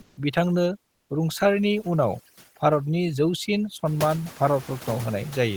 बिथांनो रुंसारनिउनाव भारतनि जौसिन नोगोरारि सन्मान भारत रत्न होनाय